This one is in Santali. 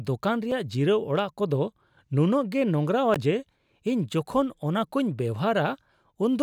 ᱫᱚᱠᱟᱱ ᱨᱮᱭᱟᱜ ᱡᱤᱨᱟᱹᱣ ᱚᱲᱟᱜ ᱠᱚᱫᱚ ᱱᱩᱱᱟᱹᱜ ᱜᱮ ᱱᱚᱝᱨᱟᱣᱟ ᱡᱮ ᱤᱧ ᱡᱚᱠᱷᱚᱱ ᱚᱱᱟᱠᱚᱧ ᱵᱮᱣᱦᱟᱨᱟ ᱩᱱ